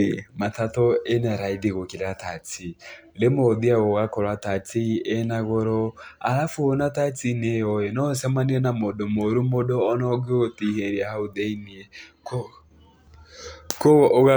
matatũ ĩna raithi gũkĩra taxi, rĩmwe ũthiaga ũgakora taxi ĩna goro, arabu ona taxi-inĩ ĩyo no ũcemanie na mũndũ mũru ona mũndũ ũngĩgũtihĩria hau thĩiniĩ, kũoguo